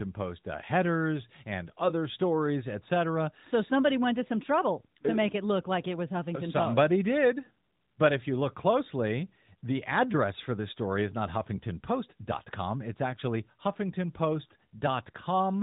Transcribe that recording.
Post uh, headers and other stories, etc. So somebody went to some trouble to uh, make it look like it was Huffington Post. Somebody did. But if you look closely, the address for this story is not huffingtonpost.com. It's actually huffingtonpost.com.co